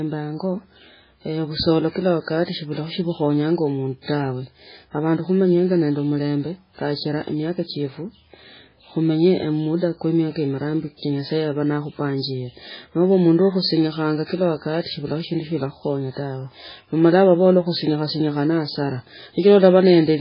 ango busolo kila wakati shibula shilukhonya abundu tawe. Abandu khumenyenge nende mulembe kachira emiaka chiefwe khumenye emuda kwa miaka mirambi nyasaye yabaa na khupangale noba mundu wa khusinyikha kila wakati shibulao shindu shilakhukhonya tawe wamala babola khusinyikha sinyikha ne hasara sichila olabaa nende